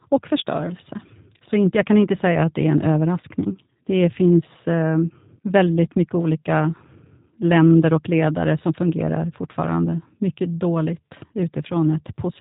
och förstörelse. Så inte, jag kan inte säga att det är en överraskning. Det finns eh, väldigt mycket olika länder och ledare som fungerar fortfarande mycket dåligt utifrån ett